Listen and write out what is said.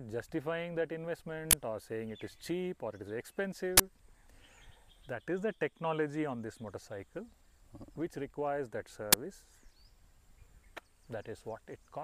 justifying that investment or saying it is cheap or it is expensive that is the technology on this motorcycle which requires that service that is what it